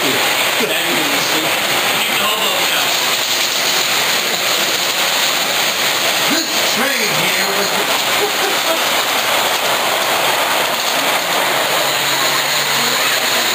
me.